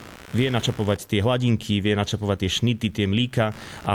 vie načapovať tie hladinky, vie načapovať tie šnity, tie mlíka a